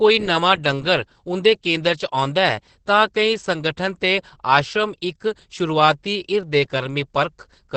कोई नमां डंगर उंʼदे केंदर च औंदा ऐ तां केईं संगठन ते आश्रय इक शुरुआती हिरदे-कृमि परख